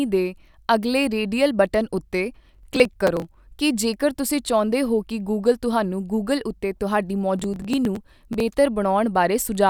'ਦੇ ਅਗਲੇ radial button ਉੱਤੇ ਕਲਿੱਕ ਕਰੋ ਕਿ 'ਜੇਕਰ ਤੁਸੀਂ ਚਾਹੁੰਦੇ ਹੋ ਕਿ ਗੂਗਲ ਤੁਹਾਨੂੰ ਗੂਗਲ ਉੱਤੇ ਤੁਹਾਡੀ ਮੌਜੂਦਗੀ ਨੂੰ ਬਿਹਤਰ ਬਣਾਉਣ ਬਾਰੇ ਸੁਝਾਅ